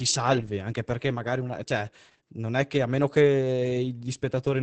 salvi, sì. anche perché magari una... Cioè, non è che a meno che gli spettatori